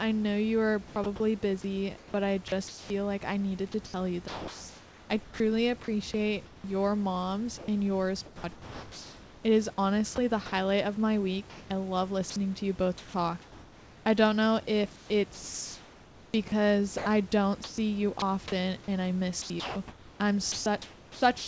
I know you are probably busy, but I just feel like I needed to tell you this. I truly appreciate your mom's and yours podcast. It is honestly the highlight of my week. I love listening to you both talk. I don't know if it's because I don't see you often and I miss you. I'm such such